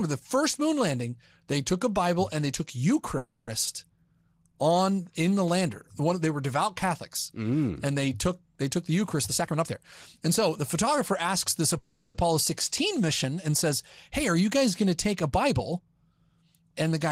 the first moon landing, they took a Bible and they took Eucharist on in the lander. The one they were devout Catholics, mm. and they took they took the Eucharist, the sacrament, up there. And so the photographer asks this Apollo 16 mission and says, "Hey, are you guys going to take a Bible?" And the guy goes,